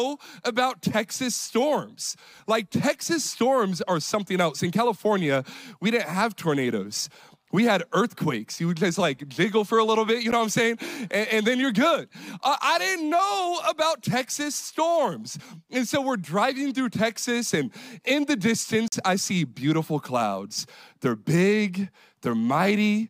about Texas storms. Like, Texas storms are something else. In California, we didn't have tornadoes. We had earthquakes. You would just like jiggle for a little bit, you know what I'm saying? And, and then you're good. I didn't know about Texas storms. And so we're driving through Texas, and in the distance, I see beautiful clouds. They're big, they're mighty.